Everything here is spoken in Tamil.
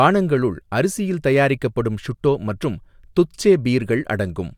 பானங்களுள் அரிசியில் தயாரிக்கப்படும் ஷுட்டோ மற்றும் துத்சே பீர்கள் அடங்கும்.